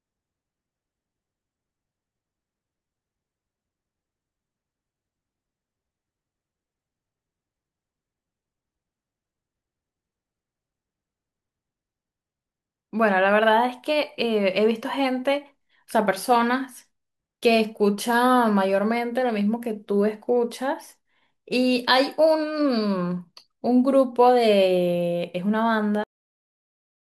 Bueno, la verdad es que eh, he visto gente, o sea, personas que escuchan mayormente lo mismo que tú escuchas. Y hay un, un grupo de, es una banda